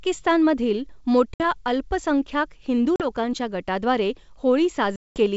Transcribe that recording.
पाकिस्तानमधील मोठ्या अल्पसंख्याक हिंदू लोकांच्या गटाद्वारे होळी साजरी केली